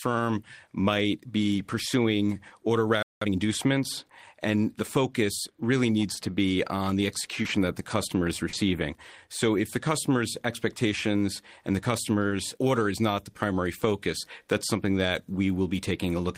firm might be pursuing order routing inducements, and the focus really needs to be on the execution that the customer is receiving. So if the customer's expectations and the customer's order is not the primary focus, that's something that we will be taking a look